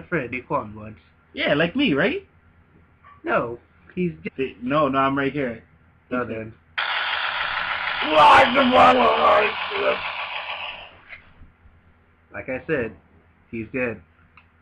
a friend Daquan once. Yeah, like me, right? No, he's The, no, no, I'm right here. well then. Like I said, he's dead.